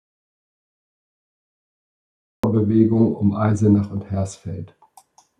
Täuferbewegung um Eisenach und Hersfeld.